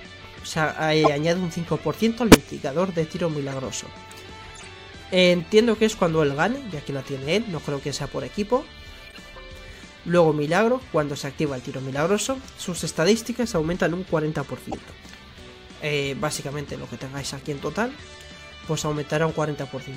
se eh, añade un 5% al indicador de tiro milagroso. Entiendo que es cuando él gane, ya que la tiene él, no creo que sea por equipo. Luego milagro, cuando se activa el tiro milagroso, sus estadísticas aumentan un 40%. Eh, básicamente lo que tengáis aquí en total, pues aumentará un 40%,